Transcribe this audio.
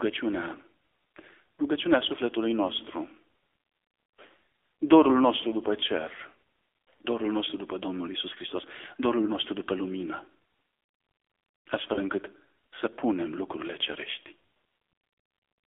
rugăciunea, rugăciunea sufletului nostru, dorul nostru după cer, dorul nostru după Domnul Isus Hristos, dorul nostru după lumină, astfel încât să punem lucrurile cerești